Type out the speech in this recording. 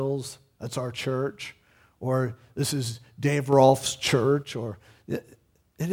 Hills, that's our church, or this is Dave Rolfe's church, or it